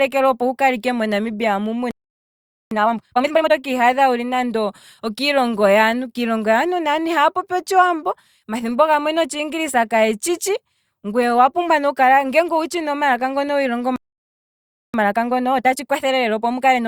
kelwa ike hi kale monamibia mu muna aawambo, pamwe thimbo limwe oto kiihadha wuli nande okiilongo yaantu, kiilongo yaantu ne aantu ihaya popi otshiwambo, thimbo limwe notshiingilisa kaye tshitshi, ongweye owa pumbwa ne, nge wiilonga omalaka ngono ota tshi kwathele opo lela